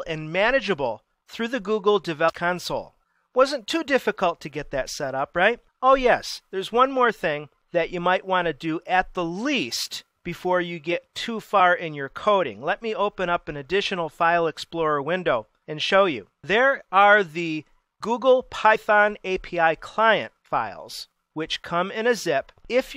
and manageable through the Google Developers Console. Wasn't too difficult to get that set up, right? Oh, yes, there's one more thing that you might want to do at the least before you get too far in your coding. Let me open up an additional File Explorer window and show you. There are the Google Python API client files, which come in a zip. If